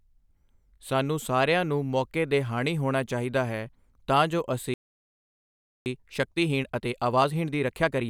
ਸਾਨੂੰ ਸਾਰਿਆਂ ਨੂੰ ਮੌਕੇ ਦੇ ਹਾਣੀ ਹੋਣਾ ਚਾਹੀਦਾ ਹੈ, ਤਾਂ ਜੋ ਅਸੀਂ ਸ਼ਕਤੀਹੀਣ ਅਤੇ ਆਵਾਜ਼ਹੀਣ ਦੀ ਰੱਖਿਆ ਕਰੀਏ।